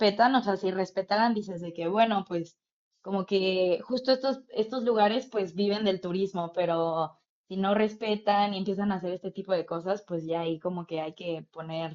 respetan, o sea, si respetaran, dices de que, bueno, pues como que justo estos, estos lugares pues viven del turismo, pero si no respetan y empiezan a hacer este tipo de cosas, pues ya ahí como que hay que poner